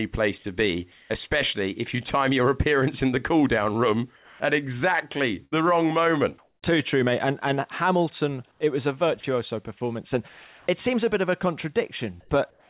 place to be, especially if you time your appearance in the cool down room at exactly the wrong moment. Too true, mate. And and Hamilton, it was a virtuoso performance, and it seems a bit of a contradiction, but